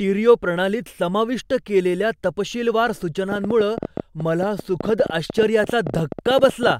Stereo प्रणालीत समाविष्ट केलेल्या तपशीलवार सूचनांमुळं मला सुखद आश्चर्याचा धक्का बसला.